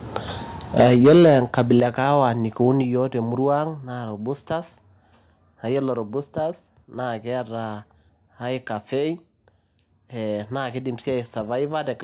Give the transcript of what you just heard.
Iyiolo enkabila e kahawa nikingira iyiok aun te murua ang naa rubusters, naa iyiolo rubusters neata high caffein naa keidim sii aisurvivor te